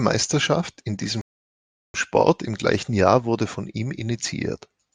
Meisterschaft in diesem Sport im gleichen Jahr wurde von ihm initiiert.